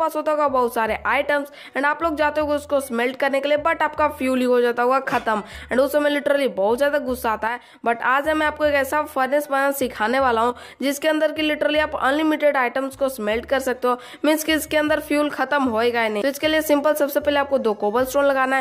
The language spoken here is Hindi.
पास होता होगा बहुत सारे आइटम्स एंड आप लोग जाते हो उसको स्मेल्ट करने के लिए बट आपका फ्यूल ही हो जाता होगा खत्म एंड उस समय लिटरली बहुत ज़्यादा गुस्सा आता है बट आज मैं आपको एक ऐसा फर्नेस बना सिखाने वाला हूँ जिसके अंदर की लिटरली आप अनलिमिटेड आइटम्स को स्मेल्ट कर सकते हो मीन्स कि इसके अंदर फ्यूल खत्म होएगा ही नहीं तो इसके लिए सिंपल सबसे पहले आपको दो कोबल स्टोन लगाना है